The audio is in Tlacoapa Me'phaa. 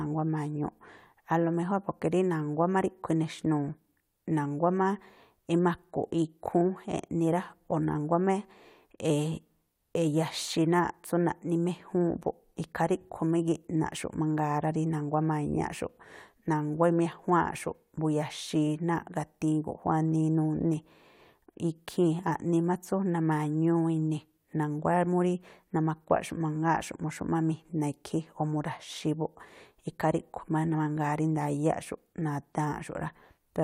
na̱nguá ima̱ñuꞌ, a lo mejóo̱ poke rí na̱nguá má ríꞌkhui̱ ne̱xnu̱u̱, na̱nguá má imaku̱ꞌ ikhúún eꞌni rá, o̱ na̱nguá má e̱ e̱ya̱xi̱ náa̱ꞌ tsú naꞌniméjúúnꞌ buꞌ. Ikhaa ríꞌkhui̱ má igíꞌnaꞌxu̱ꞌ mangaa rá, rí na̱nguá ima̱ñaꞌxu̱ꞌ, na̱nguá imiéjuáa̱nꞌxu̱ꞌ mbu̱ya̱xi̱i náa̱ꞌ gatiin gu̱jú wanii nuni̱ ikhii̱n, a̱ꞌni má tsú nama̱ñuu i̱ni̱, na̱nguá mú rí namakuaꞌxu̱ꞌ mangáa̱nꞌxu̱ꞌ mu̱xu̱ꞌmámi̱jna̱ ikhí, o̱ mu̱ra̱xi̱ buꞌ. Ikhaa ríꞌkhui̱ má mangaa rí ndayáꞌxu̱ꞌ, nadáa̱nꞌxu̱ꞌ rá. Pero